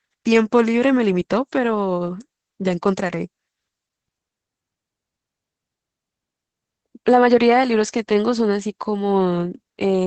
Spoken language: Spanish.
tiempo libre, me limitó, pero ya encontraré. La mayoría de libros que tengo son así como eh,